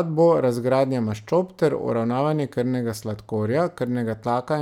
bo razgradnja maščob ter uravnavanje krvnega sladkorja, krvnega tlaka